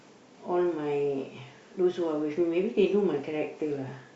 all my those who are with maybe they know my character lah